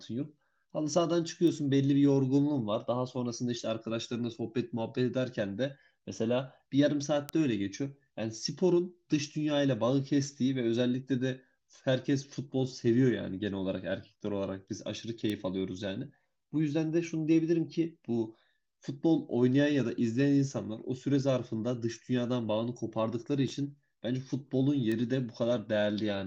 yok. Halı sahadan çıkıyorsun belli bir yorgunluğun var. Daha sonrasında işte arkadaşlarınla sohbet muhabbet ederken de mesela bir yarım saatte öyle geçiyor. Yani sporun dış dünya ile bağı kestiği ve özellikle de herkes futbol seviyor yani genel olarak erkekler olarak biz aşırı keyif alıyoruz yani. Bu yüzden de şunu diyebilirim ki bu futbol oynayan ya da izleyen insanlar o süre zarfında dış dünyadan bağını kopardıkları için bence futbolun yeri de bu kadar değerli yani